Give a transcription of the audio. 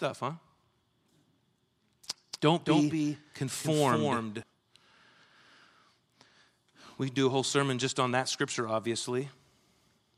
stuff, huh? Don't be conformed we could do a whole sermon just on that scripture, obviously.